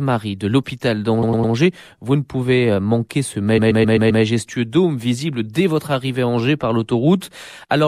de l'hôpital d'Angers. Vous ne pouvez manquer ce majestueux dôme visible dès votre arrivée à Angers par l'autoroute. Alors